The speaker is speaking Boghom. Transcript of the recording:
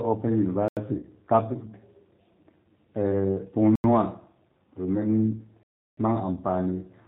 open university kab en pung nung ha domin mang ampani